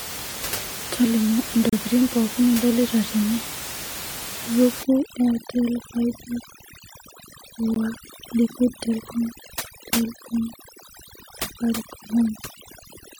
Tolimu intokiting pooki nidolite tene zuku airtel faiba poa liquid Tekom safaricom home